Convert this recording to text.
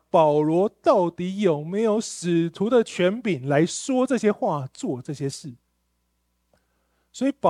保罗到底有没有使徒的权柄来说这些话做这些事，所以保